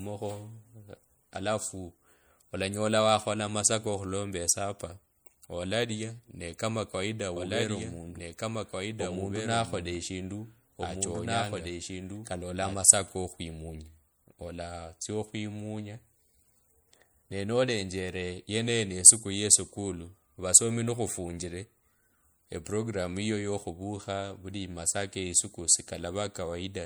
esomokho alafu olanyola wakhola amosa kokhulomba esapa olalia ne kama kawaida uvele omundu. Omundu nakhola eshindu achonyanga kalola masaa ko khwimunya ola. aa tsya khwimunya ne nolengele yeneyo ne siku yeshesukula, vasoma nikhufunjile eprograma yiyo yokhurakha vuli masaa ke isuku sikalava kawaida